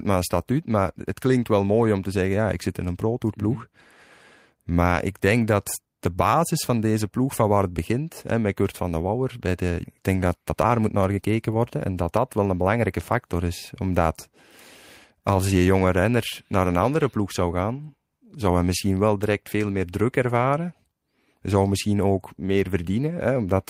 maar een statuut, maar het klinkt wel mooi om te zeggen, ja, ik zit in een pro-tour ploeg. Mhm. Maar ik denk dat de basis van deze ploeg, van waar het begint, hè, met Kurt van der Wouwer bij de ik denk dat, dat daar moet naar gekeken worden en dat dat wel een belangrijke factor is, omdat als je jonge renner naar een andere ploeg zou gaan, zou hij misschien wel direct veel meer druk ervaren. Zou misschien ook meer verdienen, hè, omdat